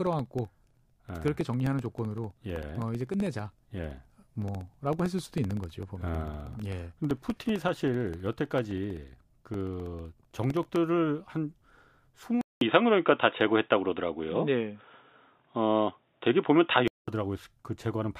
끌어안고 예. 그렇게 정리하는 조건으로 어 이제 끝내자. 뭐라고 했을 수도 있는 거죠 보면. 아. 예. 근데 푸틴이 사실 여태까지 그 정적들을 한 20명 이상 그러니까 다 제거했다고 그러더라고요. 네. 어, 되게 보면 다 영화더라고요. 그 제거하는